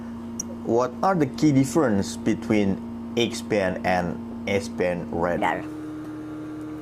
What are the key difference between X-band and S-band radar?